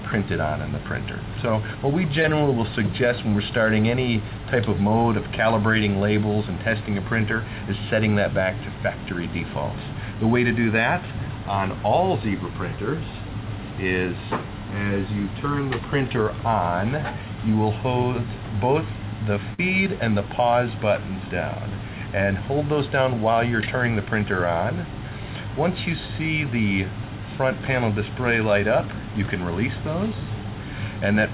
printed on in the printer. So what we generally will suggest when we're starting any type of mode of calibrating labels and testing a printer is setting that back to factory defaults. The way to do that on all Zebra printers is as you turn the printer on, you will hold both the feed and the pause buttons down and hold those down while you're turning the printer on. Once you see the front panel display light up, you can release those and that